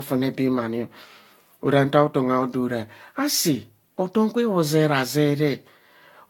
fofone baam anio ora nta aotam aadoo horah. Asi hotom ikwe hozazere,